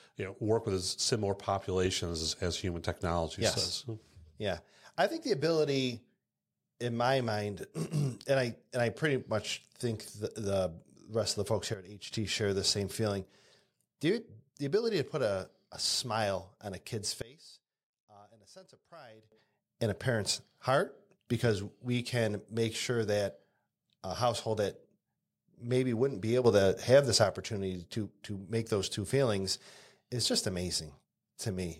you know, work with similar populations as, as human technology yes. says. Yeah, I think the ability, in my mind, and I and I pretty much think the, the rest of the folks here at HT share the same feeling. The, the ability to put a a smile on a kid's face uh, and a sense of pride in a parent's heart because we can make sure that a household that maybe wouldn't be able to have this opportunity to to make those two feelings is just amazing to me.